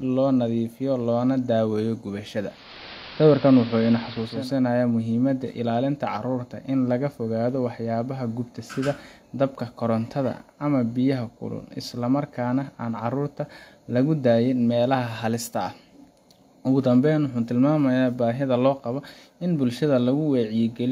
loo nadiifiyo loona daaweeyo gubashada. Sawirkani wuxuu inoo xasuusinayaa muhiimada ilaalinta carruurta, in laga fogaado waxyaabaha gubta sida dabka, korontada, ama biyaha kulul, isla markaana aan carruurta lagu daynin meelaha halista ah. Ugu dambayn, wuxuu tilmaamayaa baahida loo qabo in bulshada lagu wacyigeliyo